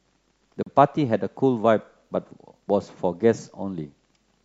the party had a cool vibe but was for guests only